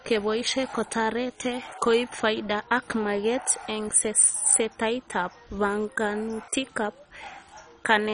keboishe kotarete koib faida ak maget eng setaitab banganutikab